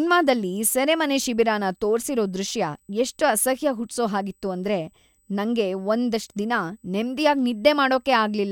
ಸಿನ್ಮಾದಲ್ಲಿ ಸೆರೆಮನೆ ಶಿಬಿರನ ತೋರ್ಸಿರೋ ದೃಶ್ಯ ಎಷ್ಟ್‌ ಅಸಹ್ಯ ಹುಟ್ಸೋಹಾಗಿತ್ತು ಅಂದ್ರೆ ನಂಗೆ ಒಂದಷ್ಟ್‌ ದಿನ ನೆಮ್ದಿಯಾಗಿ ನಿದ್ದೆ ಮಾಡೋಕೇ ಆಗ್ಲಿಲ್ಲ.